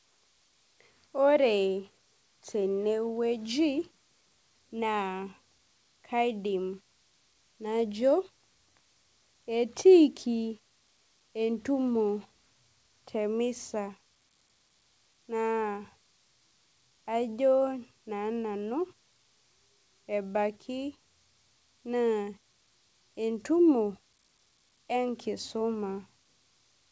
Ore tenewueji na kaidim najo etiiki entumo temisa na ajo na nanu ebaki na entumo enkisuma